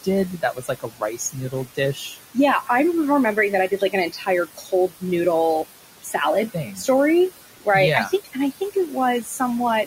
did that was like a rice noodle dish? Yeah, I'm remembering that I did like an entire cold noodle salad thing story where yeah. I think and I think it was somewhat